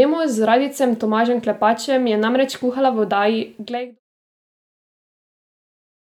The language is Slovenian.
z radijcem Tomažem Klepačem je namreč kuhala v oddaji Glej, kdo kuha in navdušila tako gledalce